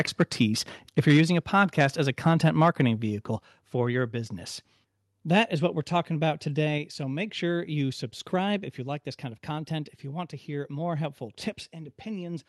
expertise if you're using a podcast as a content marketing vehicle for your business. That is what we're talking about today. So make sure you subscribe if you like this kind of content. If you want to hear more helpful tips and opinions